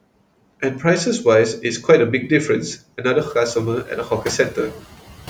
and prices wise it's quite a big difference another customer at a hawker centre